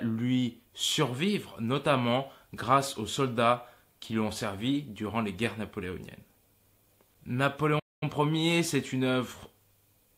lui survivre, notamment grâce aux soldats qui l'ont servi durant les guerres napoléoniennes. Napoléon Ier, c'est une œuvre